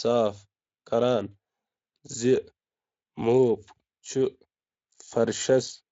mop) چُھ اکھ ماس